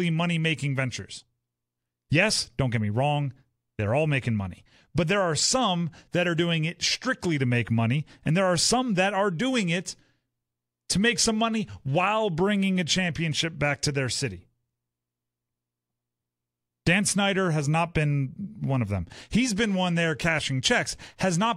money making ventures. Yes, don't get me wrong, they're all making money. But there are some that are doing it strictly to make money, and there are some that are doing it to make some money while bringing a championship back to their city. Dan Snyder has not been one of them. He's been one there cashing checks, has not